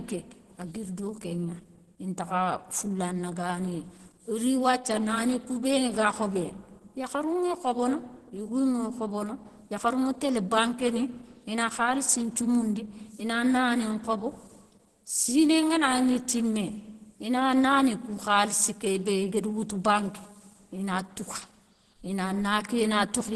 ké a guiri do kégna. Intakha foula naganiyé, i ri wathia nani kou béni ga khobéné yakharou ŋi khobono yougou ŋi khobono, yakharou ŋa télé bankéni i na khalissi nthioumoundi i na nani nkhobo, siné nganagni timéné i na nani kou khalissi ké bé i gada woutou banké, i na touga ina na ké na tokhi